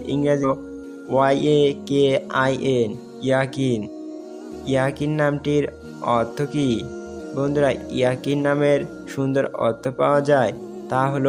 ইংরেজি Y A K I N Yakin Yakin নামটির অর্থ কী বন্ধুরা ইয়াকিন নামের সুন্দর অর্থ পাওয়া যায় তা হলো